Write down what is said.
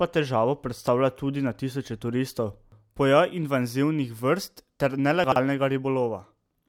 pa težavo predstavlja tudi na tisoče turistov, pojav invazivnih vrst ter nelegalnega ribolova.